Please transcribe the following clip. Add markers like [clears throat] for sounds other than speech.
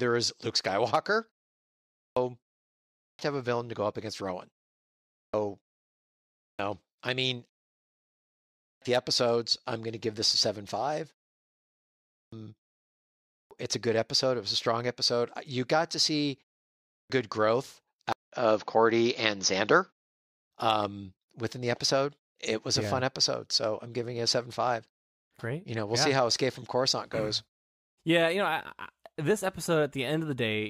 neither is Luke Skywalker. So to have a villain to go up against Rowan. So know. I mean, the episodes. I'm going to give this a seven five. Um, it's a good episode. It was a strong episode. You got to see good growth out of Kordi and Zander um, within the episode it was a yeah. fun episode. So I'm giving it a seven five. Great. You know, we'll yeah. see how Escape from Coruscant [clears throat] goes. Yeah, you know, I, I, this episode at the end of the day,